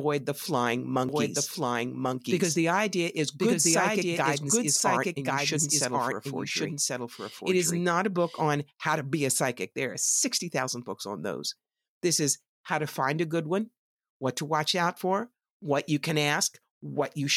Avoid the Flying Monkeys. Because the idea is good psychic guidance is art and you shouldn't settle for a forgery. It is not a book on how to be a psychic. There are 60,000 books on those. This is how to find a good one, what to watch out for, what you can ask, what you